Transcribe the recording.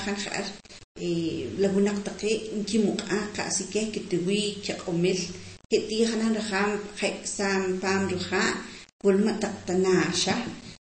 han ja'ar la winaq taqee' nkimuq'aa qa'sa keh kitiwiik kiaq'omil je' tii janaj nrajaam nrip'ajeksaam paam rihaa' wula ma' taq tanaaxa